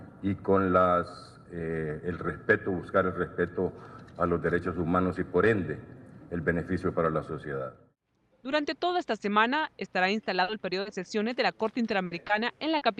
y con eh, el respeto, buscar el respeto a los derechos humanos y por ende el beneficio para la sociedad. Durante toda esta semana estará instalado el periodo de sesiones de la Corte Interamericana en la